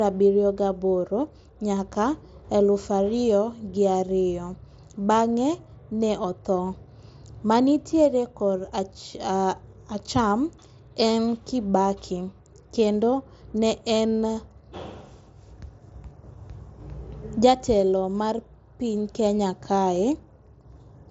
prabiryo gaboro nyaka e lufa riyo gi ariyo bang'e ne otho. Manitiere kora koracham en Kibaki , kendo ne en jatelo mar piny kenya kae